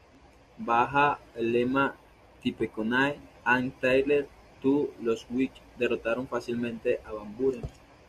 Bajo el lema ""Tippecanoe and Tyler, too"", los whigs derrotaron fácilmente a Van Buren.